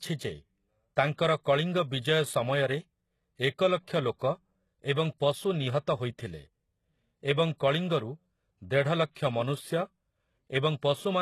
ଯେ ତାଙ୍କର କଳିଙ୍ଗ ବିଜୟ ସମୟରେ ଏକଲକ୍ଷ ଲୋକ ଏବଂ ପଶୁ ନିହତ ହୋଇଥିଲେ, ଏବଂ କଳିଙ୍ଗରୁ ଦେଢ଼ଲକ୍ଷ ମନୁଷ୍ୟ ଏବଂ ପଶୁମାନଙ୍କୁ